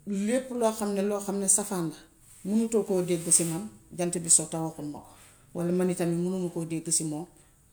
Lépp loo xam ni loo xam ni safaan la munutu koo dégg si man jant bi so te waxuñ ma ko. Loolu man itamit munuma koo dégg si moom